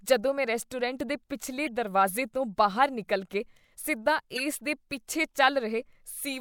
ਜਦੋਂ ਮੈਂ ਰੈਸਟੋਰੈਂਟ ਦੇ ਪਿਛਲੇ ਦਰਵਾਜ਼ੇ ਤੋਂ ਬਾਹਰ ਨਿਕਲ ਕੇ ਸਿੱਧਾ ਇਸ ਦੇ ਪਿੱਛੇ ਚੱਲ ਰਹੇ ਸੀਵਰ